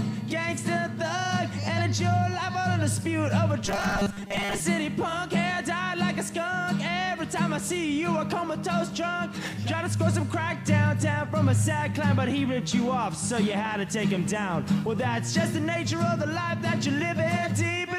gangster thug, and a your life on a dispute over drugs. In a city punk, hair dyed like a skunk. Every time I see you, I comatose drunk. Try to score some crack downtown from a sad clown, but he ripped you off, so you had to take him down. Well, that's just the nature of the life that you live in, deep in